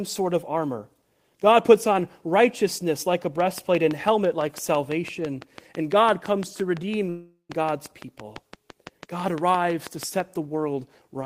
sort of armor. God puts on righteousness like a breastplate and helmet like salvation, and God comes to redeem God's people. God arrives to set the world